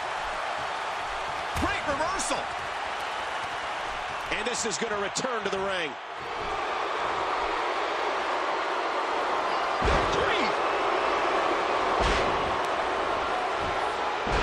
Great reversal. And this is going to return to the ring.